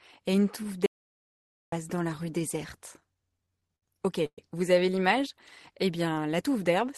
et une touffe passe dans la rue déserte. Ok, vous avez l'image Eh bien, la touffe d'herbe,